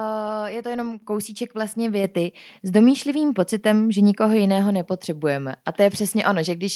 Uh, je to jenom kousíček vlastně věty. S domýšlivým pocitem, že nikoho jiného nepotřebujeme. A to je přesně ono, že když